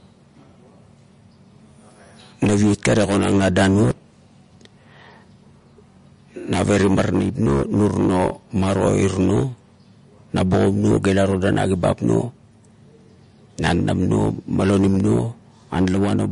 naviet ka tegonang na danuoot naaram are neip nuo, nurno maro iranuo na bogom nuo ila todang na kibap nao na nanam nuo malonim nuo